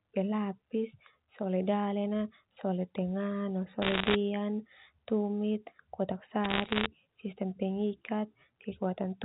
pelapis, sole dale na, sole talada na, sole dea na, kekuatan